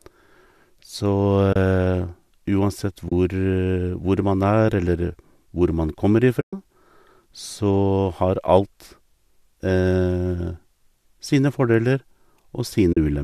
Så uansett hvor hvor man er eller hvor man kommer ifra, så har alt sine fordeler og sine ulemper.